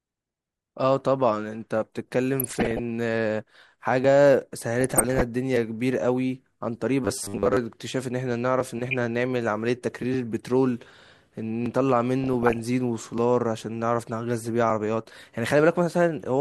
اه طبعا انت بتتكلم في ان آه، حاجة سهلت علينا الدنيا كبير قوي عن طريق بس مجرد اكتشاف ان احنا نعرف ان احنا هنعمل عملية تكرير البترول ان نطلع منه بنزين وسولار عشان نعرف نغذي بيه عربيات يعني خلي بالك مثلا هو